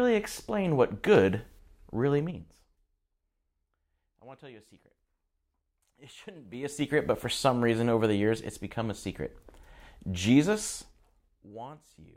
really explain what good really means. I want to tell you a secret. It shouldn't be a secret, but for some reason over the years, it's become a secret. Jesus wants you